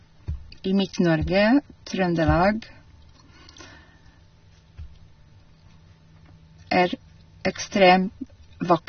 i Midt-Norge, Trøndelag, er ekstrem vakker.